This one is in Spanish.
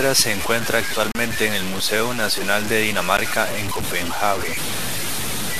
se encuentra actualmente en el Museo Nacional de Dinamarca en Copenhague.